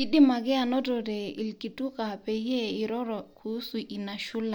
idim ake anotore ilkituka peyie iroro kuusu ina shula